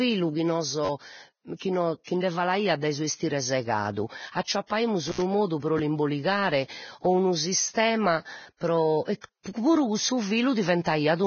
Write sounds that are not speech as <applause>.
filu <unintelligible> chi no chi nde falaiat dai su 'estire segadu, acciappaimus modu pro l'imboligare o unu sistema pro e <hesitation> puru cussu filu diventaiat